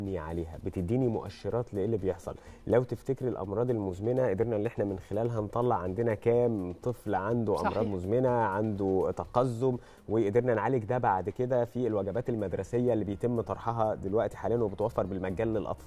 عليها بتديني مؤشرات لايه اللي بيحصل لو تفتكري الامراض المزمنه قدرنا ان احنا من خلالها نطلع عندنا كام طفل عنده امراض مزمنه عنده تقزم وقدرنا نعالج ده بعد كده في الوجبات المدرسيه اللي بيتم طرحها دلوقتي حاليا وبتوفر بالمجان للاطفال